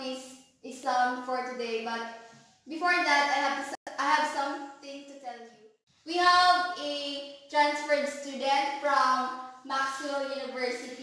quiz some for today, but before that, I have to, I have something to tell you. We have a transferred student from Maxwell University.